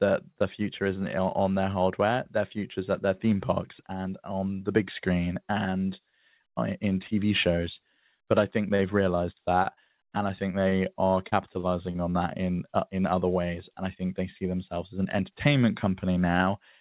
That the future isn't on their hardware; their future is at their theme parks and on the big screen and uh, in TV shows. But I think they've realized that and I think they are capitalizing on that in uh, in other ways. And I think they see themselves as an entertainment company now